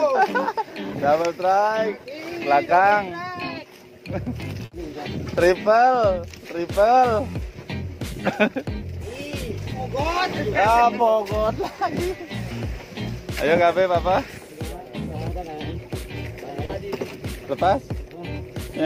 Double strike. Belakang. Triple, triple. Bogot. bogot lagi. Ayo gabe Papa. Lepas. Yang